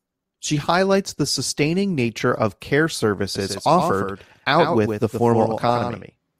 She highlights the sustaining nature of care services offered outwith the formal economy.